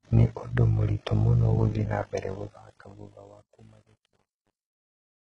Nĩ ũndũ mũritũ mũno gũthiĩ na mbere gũthaka thutha wa kuma gĩkĩro-inĩ ta kĩu